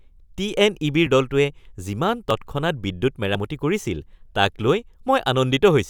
টি.এন.ই.বি.-ৰ দলটোৱে যিমান তৎক্ষণাৎ বিদ্যুৎ মেৰামতি কৰিছিল তাক লৈ মই আনন্দিত